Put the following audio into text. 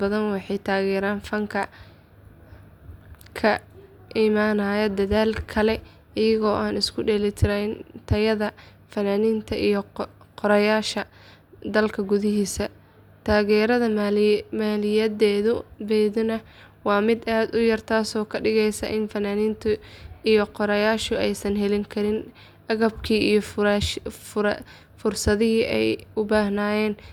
badan waxay taageeraan fanka ka imanaya dalal kale iyaga oo iska indhatiraya tayada fanaaniinta iyo qoraayaasha dalka gudihiisa. Taageerada maaliyadeedna waa mid aad u yar taasoo ka dhigaysa in fanaaniinta iyo qoraayaashu aysan heli karin agabkii iyo fursadihii ay u baahnaayeen